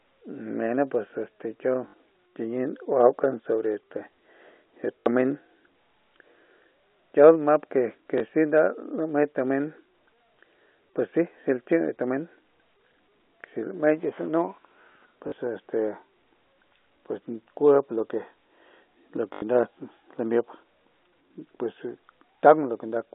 Bueno pues este chiñi nuajaukan sobre biu tamen kiau lamap ke si nda lame tamen pues si laki biu tamen lame ki sanu pues este kiujip lu ke nda lamip taung lo ke nda